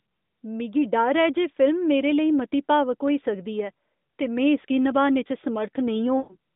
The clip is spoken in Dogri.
मिगी डर ऐ जे फिल्म मेरे लेई मती भावुक होई सकदी ऐ ते में इसगी नभाने च समर्थ नेईं